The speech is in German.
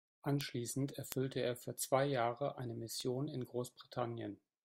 Anschließend erfüllte er für zwei Jahre eine Mission in Großbritannien.